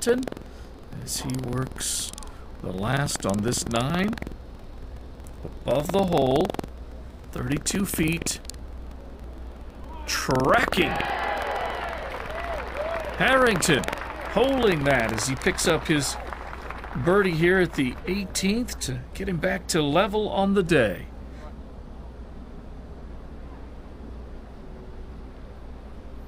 as he works the last on this nine. Above the hole, 32 feet, tracking. Harrington holding that as he picks up his birdie here at the 18th to get him back to level on the day.